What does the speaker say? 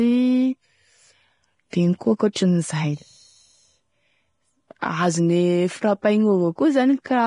da ino koa ankoatran'izay hazone frapay gn' io avao koa